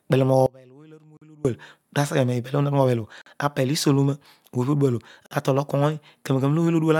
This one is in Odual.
kele hobhel odual puta sele roibtiel obho hotu no bhel obho apel isoloma atooko̱o̱r aroeror kamen olo ooy odual